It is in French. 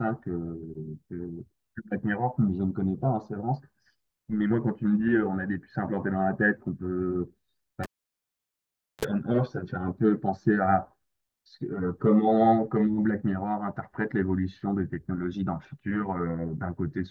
que, que que Black Mirror, que je ne connais pas en Severance. Mais moi, quand tu me dis euh, on a des puces implantées dans la tête qu'on peut, enfin, on-off, ça me fait un peu penser à euh, comment, comment Black Mirror interprète l'évolution des technologies dans le futur, euh, d'un côté